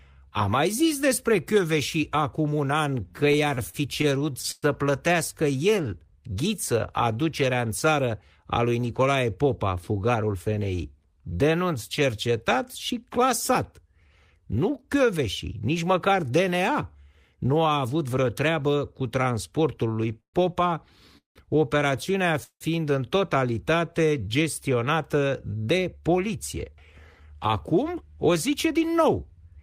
Am mai zis despre și acum un an că i-ar fi cerut să plătească el, ghiță, aducerea în țară a lui Nicolae Popa, fugarul FNI. Denunț cercetat și clasat. Nu Căveși, nici măcar DNA, nu a avut vreo treabă cu transportul lui Popa, operațiunea fiind în totalitate gestionată de poliție. Acum o zice din nou.